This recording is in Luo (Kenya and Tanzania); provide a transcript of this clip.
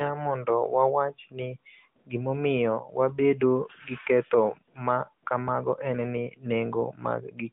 mondo wawach ni gimomiyo wabedo gi ketho ma kamago en ni nengo mag